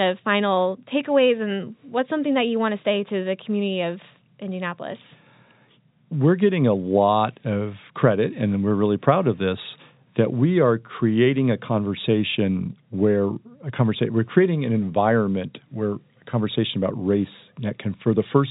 of final takeaways and what's something that you want to say to the community of Indianapolis? we're getting a lot of credit, and we're really proud of this. That we are creating a conversation where a conversation, we're creating an environment where a conversation about race that can, for the first